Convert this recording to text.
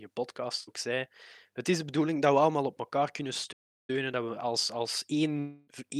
podcast ook zei, het is de bedoeling dat we allemaal op elkaar kunnen steunen, dat we als, als, één,